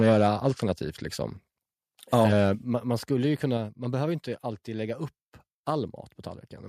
göra alternativt. Liksom. Ja. Eh, man, skulle ju kunna, man behöver inte alltid lägga upp all mat på tallriken.